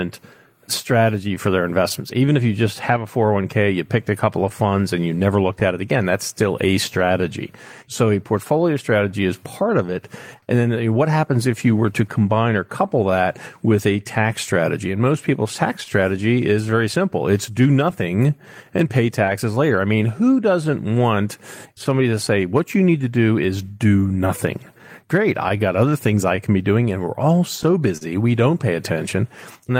strategy for their investments. Even if you just have a 401k, you picked a couple of funds and you never looked at it again, that's still a strategy. So a portfolio strategy is part of it. And then uh, what happens if you were to combine or couple that with a tax strategy? And most people's tax strategy is very simple. It's do nothing and pay taxes later. I mean, who doesn't want somebody to say what you need to do is do nothing? great, I got other things I can be doing, and we're all so busy, we don't pay attention. And